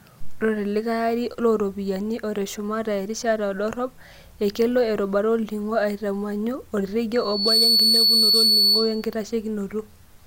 Ore tolikae are looropiyiani oteshumata erishata e drop, ekelo erubata olningo aitamanyu orekia obo lenkilepunoto olning'o wenkitashekinoto.